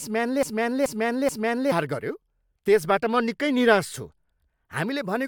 सेल्सम्यानले व्यवहार गऱ्यो, त्यसबाट म निकै निराश छु, हामीले भनेको